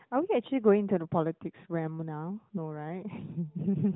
are we actually going into the politics realm now no right